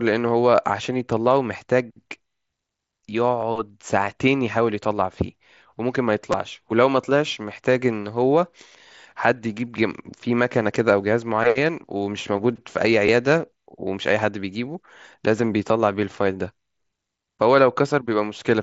لأنه هو عشان يطلعه محتاج يقعد ساعتين يحاول يطلع فيه وممكن ما يطلعش ولو ما طلعش محتاج ان هو حد يجيب جم... في مكنة كده او جهاز معين ومش موجود في اي عيادة ومش اي حد بيجيبه لازم بيطلع بيه الفايل ده فهو لو كسر بيبقى مشكلة